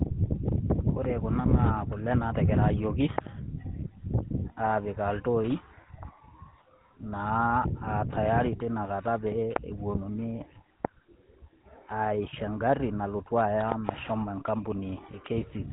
Ore kuna naa kule natekerayioki, apikaa iltoi naa tayari tenekata pee ewuonuni aisho engari nalotu aya KCC.